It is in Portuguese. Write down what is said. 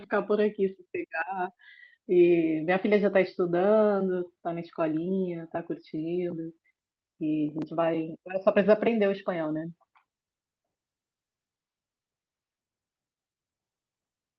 ficar por aqui, sossegar. E minha filha já está estudando, está na escolinha, está curtindo. E a gente vai. Agora só precisa aprender o espanhol, né?